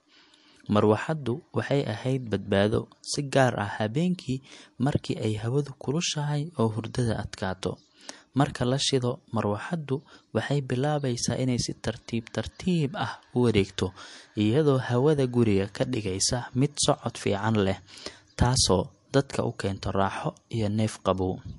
marawaxaddu waxay ahayd badbaado, si gaar ah habeenkii marka ay hawadu kulushahay oo hurdada adkaato. Marka la shido, marawaxaddu waxay bilaabeysaa inay si tartiib tartiib ah u wareegto, iyadoo hawada guriga ka dhigaysa mid socod fiican leh, taasoo dadka u keenta raaxo iyo neef qabow.